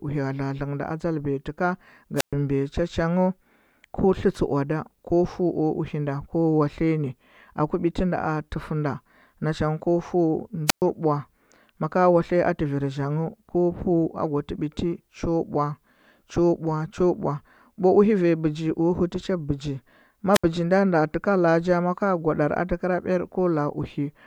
uhe hadle haedle ngɚ nda ad tal biyati ka ga ɗimbiya chachang bɚ tlitsɚ owoɗa ko fɚu o uhe nda ko watliya nɚ aku biti ndaa hifeu nda na cha ngɚ ko feu nda ɓwa mako watliya ti vir zangh ko feu a gwalɚ biti cho bwa cho bwa cho bwa, bwa uhe vi pichi o hɚti cha bigi ma bigi nda nda tɚ ka la a maka gwaɗrɚ atekɚra ɓwir kwa gi